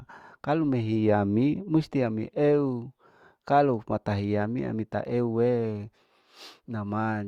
kalu mehia mi musti ami eu matahiami ami taeue enama